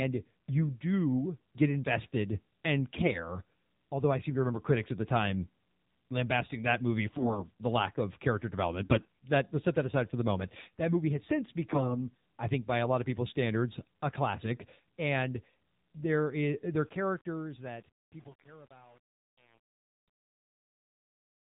and you do get invested and care. Although I seem to remember critics at the time lambasting that movie for the lack of character development, but that we'll set that aside for the moment. That movie has since become, I think, by a lot of people's standards, a classic, and there is there are characters that people care about, and we want to find out what happens. I think to